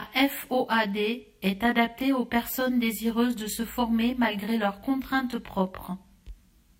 FOAD est adaptée aux personnes désireuses de se former malgré leurs contraintes propres.